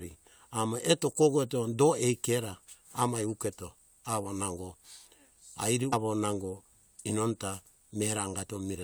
amo eto koko eto do ekera amai uketo awo nango are awo nango inonota mera angato